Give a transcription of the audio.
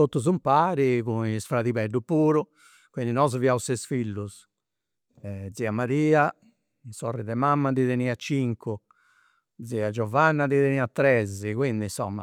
totus impari cun is fradibeddus puru, quindi nosu fiaus ses fillus e tzia Maria sorri de mama ndi teniat cincu, tzia Giovanna ndi teniat tres, quindi insoma